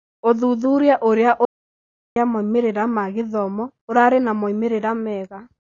ũthuthuria ũrĩa moimĩrĩra ma gĩthomo ũrarĩ na moimĩrĩra mega